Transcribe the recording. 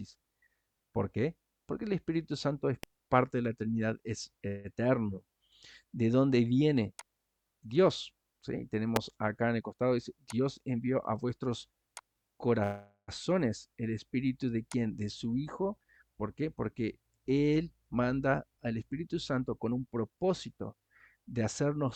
¿Por qué? Porque el Espíritu Santo es parte de la eternidad, es eterno. ¿De dónde viene Dios? Tenemos acá en el costado, dice, Dios envió a vuestros corazones el espíritu de quién? De su Hijo. ¿Por qué? Porque Él manda al Espíritu Santo con un propósito de hacernos